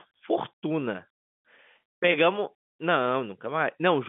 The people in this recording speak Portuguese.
fortuna. Pegamos. Não, nunca mais. Não,